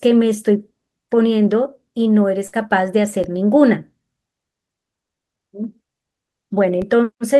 que me estoy poniendo y no eres capaz de hacer ninguna. Bueno, entonces,